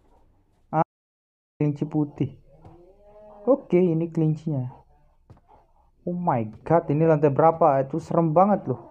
Ah, kelinci putih. Oke, ini kelincinya. Oh my god, ini lantai berapa? Itu serem banget loh.